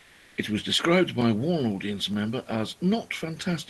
It was described by one audience member as "not fantastic,